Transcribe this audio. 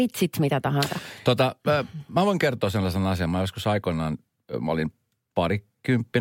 vitsit, mitä tahansa. Tota, mä, mä voin kertoa sellaisen asian. Mä joskus aikoinaan, mä olin parikymppinen,